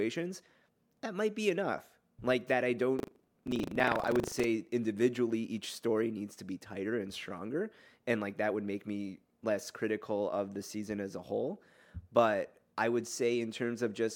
situations, that might be enough. Like that, I don't need now. I would say individually, each story needs to be tighter and stronger, and like that would make me less critical of the season as a whole. But I would say in terms of just